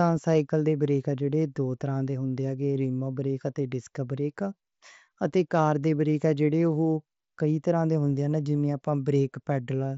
تاں سائیکل دے بریک ہے جڑے دو طرحاں دے ہندے ہاں، رِم بریک اتے ڈِسک بریک، اتے کار دے بریک ہے جڑے او کئی طرحاں دے ہندے ہاں، جِمیں آپاں بریک پیڈل،